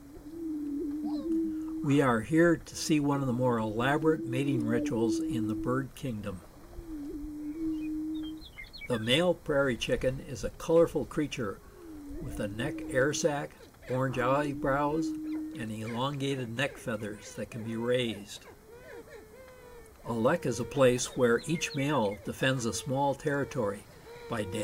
We are here to see one of the more elaborate mating rituals in the bird kingdom. The male prairie chicken is a colorful creature with a neck air sac, orange eyebrows, and elongated neck feathers that can be raised. A lek is a place where each male defends a small territory by